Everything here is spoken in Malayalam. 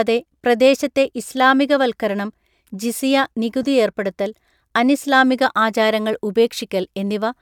പ്രദേശത്തെ ഇസ്ലാമികവൽക്കരണം, ജിസിയ നികുതി ഏർപ്പെടുത്തൽ, അനിസ്ലാമിക ആചാരങ്ങൾ ഉപേക്ഷിക്കൽ എന്നിവ